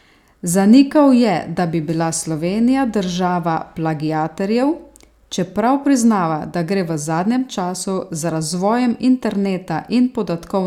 Zanikal je, da bi bila Slovenija država plagiatorjev, čeprav priznava, da gre v zadnjem času, z razvojem interneta in podatkovnih